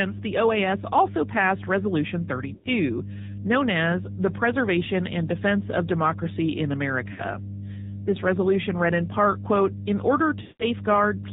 the OAS also passed Resolution 32, known as the Preservation and Defense of Democracy in America. This resolution read in part, quote, "In order to safeguard